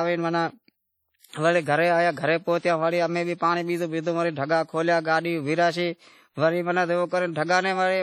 آوے وڑے گھرے آیا گھرے پہتیا گھرے امیں پانڑی بیزو پیدہوڈھگا کھولیا